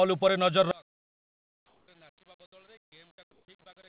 Ball ଉପରେ ନଜର ରଖ୍‌ । କୋର୍ଟ୍‌ରେ ନାଚିବା ବଦଳରେ ଗେମ୍‌ଟାକୁ ଠିକ୍ ବାଗରେ ଖେଳ୍‌।